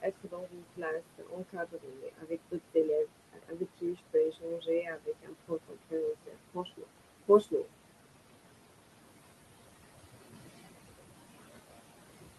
être dans une classe encadrée avec d'autres élèves euh, avec qui je peux échanger avec un prof en présentiel, franchement. Franchement.